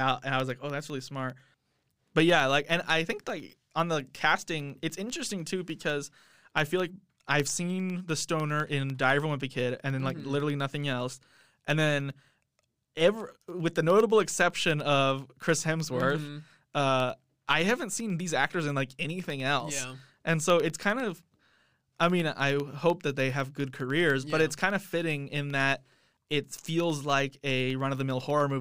out, and I was like, oh, that's really smart. But yeah, like, and I think like on the casting, it's interesting too because I feel like I've seen the stoner in Diary of Wimpy Kid and then like mm-hmm. literally nothing else. And then ever, with the notable exception of Chris Hemsworth, mm-hmm. uh, I haven't seen these actors in like anything else. Yeah. And so it's kind of I mean, I hope that they have good careers, yeah. but it's kind of fitting in that it feels like a run of the mill horror movie